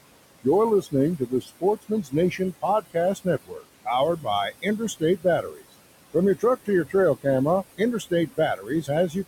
You're listening to the Sportsman's Nation Podcast Network, powered by Interstate Batteries. From your truck to your trail camera, Interstate Batteries has you